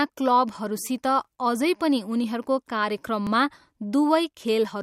क्लबहरूसित अझै पनि उनीहरूको कार्यक्रममा दुवै खेलहरू